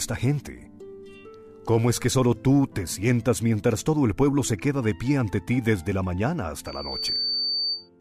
esta gente? ¿Cómo es que solo tú te sientas mientras todo el pueblo se queda de pie ante ti desde la mañana hasta la noche?